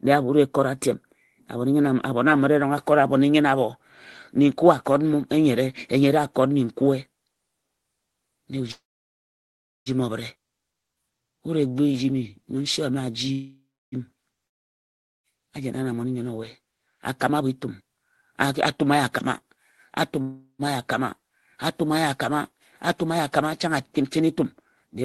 de wut e kot atem. Abhon a mǝre erong dikot abhon-i-nnyen abho. Nnenkue a kot enyere-enyere a kot nnenkue na ojimi obhǝre wut e gboe ejimi nong nse ome a ji m, a jena na mmon-i-nnyen owe a kama abho etum a tuma ye a kama, a tuma ye a kama, a tuma ye a kama a tuma ye a kama chong a tena etum. Dee